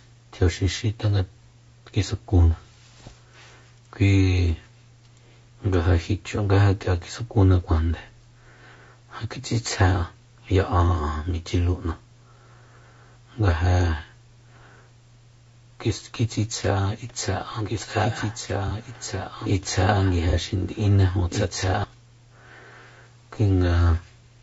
tjio xixi tanga kisakuna kui nga ja jichu nga ja k'ia kisakunakuajande ja kitsitsje'an ya'a'an michilin'a nga ja kis- kitsitsje'an itsje'an tse'e itsje'an nguije xi ndi inejun tsjetsje'an kuinga